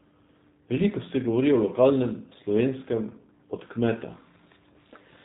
Veliko se govori o lokalnem, slovenskem, od kmeta.